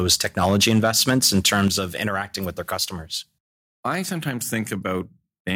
those technology investments in terms of interacting with their customers? I sometimes think about